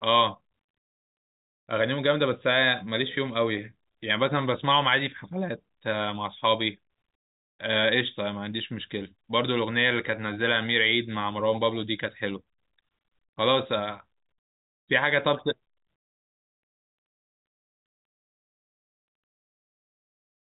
اه اغانيهم جامدة بس أنا ماليش فيهم قوي يعني مثلا بسمعهم عادي في حفلات آه، مع اصحابي آه، قشطة ما عنديش مشكلة برضو الاغنية اللي كانت نزلها امير عيد مع مروان بابلو دي كانت حلوة خلاص آه، في حاجة طب